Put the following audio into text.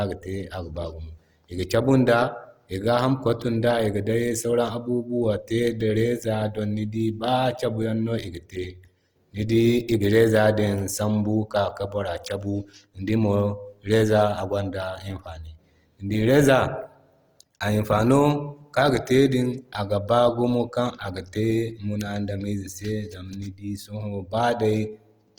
aga te gi baa gumo. Iga cebun da iga gahama kwartin da iga dai sauran abubuwa te da reza don ni dii ba kebuyan no iga te iga reza din sambu kika ki bora kebu. Ni dii mo reza agwanda imfani, ni dii reza agwanda imfani. Ni di reza a imfano kan aga te din ga baa gumo kan aga te munadamize se zama ni di sõhõ ba day.